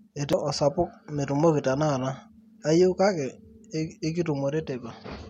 etejo osapuk metumoki tenakata ayeu kake ikitumore teipa